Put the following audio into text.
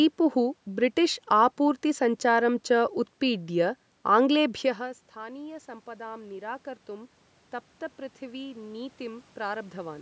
टीपुः British आपूर्ति सञ्चारं च उत्पीड्य, आङ्ग्लेभ्यः स्थानीय सम्पदां निराकर्तुं तप्तपृथिवी नीतिं प्रारब्धवान्।